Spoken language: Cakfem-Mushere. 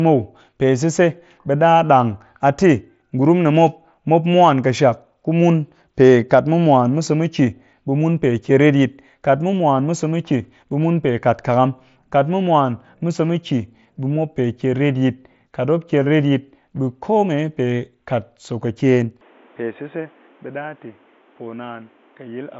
muw, pe sise, ɓe ɗa ɗang a te ngurum ni mop mop mwan ƙɨshak ku mun pe kat mu mwan mu sa mu ki ɓe mun pe kyel retyit, kat mu mwan mu sa mu ki ɓe mun pe kat kakam, kat mu mwan mu sa mu ki ɓe mop pe kyel retyit, kat mop kyel retyit ɓe ko mee pe kat so kakyen, pe sise ɓe ɗa te poo naan ƙɨ yil